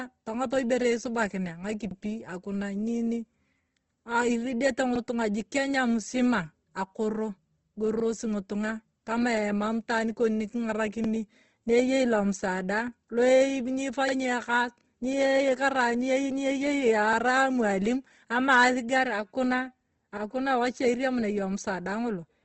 tong’op ibere isubakinia ng’akipi akona, nini, iridate ng’otung’a, kenya musima akoro, igorosi ng’otung’a tamaa emam itaan kon niking’arakini, nieyei lomusaada, loonyipanyi ekas nyiekarai nyieyei arai emwalimu ama asiger akuna, akuna wache iriemunia yong emusaada ng’olo,